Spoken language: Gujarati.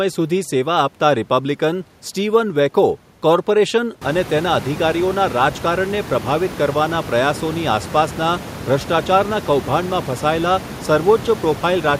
સુધી સેવા આપતા રિપબ્લિકન, સ્ટીવન વેકો કોર્પોરેશન અને તેના અધિકારીઓના રાજકારણને પ્રભાવિત કરવાના પ્રયાસોની આસપાસના ભ્રષ્ટાચારના કૌભાંડમાં ફસાયેલા સર્વોચ્ચ પ્રોફાઇલ